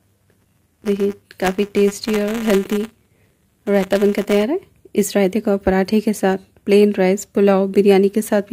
देखिए काफ़ी टेस्टी और हेल्थी रायता बनकर तैयार है इस रायते को पराठे के साथ प्लेन राइस पुलाव बिरयानी के साथ भी